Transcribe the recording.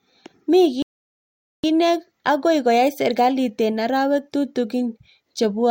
Mi gi ne akoi koyai serkalit eng arawek tutigin chebwone